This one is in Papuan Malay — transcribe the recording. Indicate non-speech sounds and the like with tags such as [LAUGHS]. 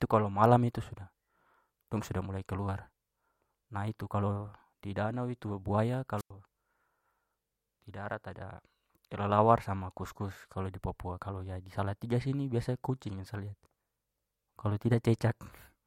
kalau malam itu sudah dong sudah mulai keluar. Nah, itu, kalau di danau itu buaya, kalau di darat ada kelelawar sama kuskus. Kalau di papua. Kalau di salatiga sini biasa kucing yang sa lihat. Kalau tidak cicak. [LAUGHS]